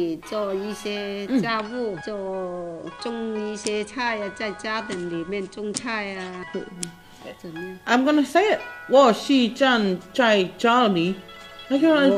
里做一些家务，嗯、做种一些菜呀、啊，在家的里面种菜呀、啊，怎么样？I'm gonna say it. 我是站在家里。I got